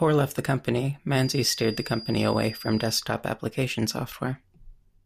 left the company, Manzi steered the company away from desktop application software.